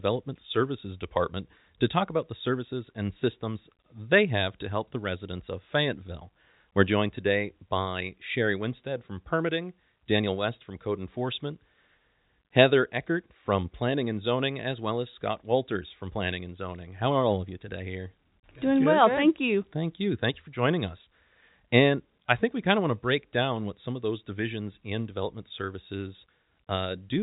Development Services Department to talk about the services and systems they have to help the residents of Fayetteville. We're joined today by Sherry Winstead from Permitting, Daniel West from Code Enforcement, Heather Eckert from Planning and Zoning, as well as Scott Walters from Planning and Zoning. How are all of you today here? Doing Good. well, thank you. Thank you. Thank you for joining us. And I think we kind of want to break down what some of those divisions in development services uh, do